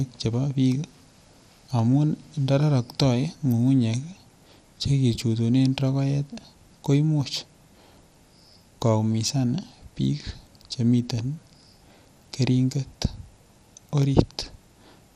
chebo biik amun not roroktoi ngungunyek ii che kichutunen rogoet ii ko imuch ko umisan biik che miten keringet orit